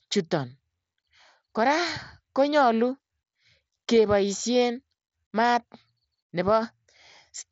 chutoon kora konyoluu kebaisheen maat nebo